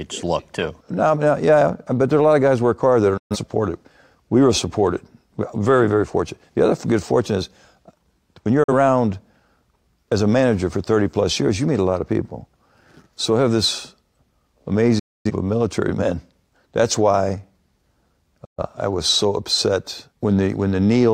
luck too. No, no, uh, yeah, uh, but there are a lot of guys who work hard that are supported. We were supported. Very, very fortunate. The other good fortune is when you're around as a manager for 30 plus years, you meet a lot of people. So I have this amazing of military men. That's why I was so upset when the when the kneel